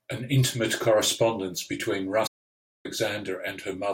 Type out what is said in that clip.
An intimate correspondence between Ruskin, Alexander, and her mother